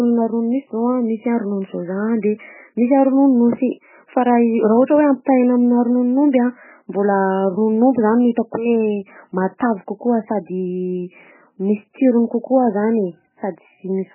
solonà ronono misy zao a: misy a ronono soja a de misy a ronon'osy, fa raha i- raha ohatra hoe ampitahaina aminà ronon'omby a, mbôla ronon'omby zany no hitako hoe matavy kokoa sady misy tsirony kokoa zany e sady sy misy